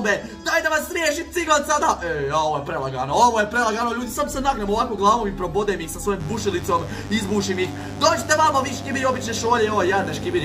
bombe, daj da vas riješim ciglan sada, e, ovo je prelagano, ovo je prelagano, ljudi, sam se nagnem ovako glavom i probodem ih sa svojim bušilicom, izbušim ih, dođite vamo, vi škibiri obične šolje, ovo jadne škibiri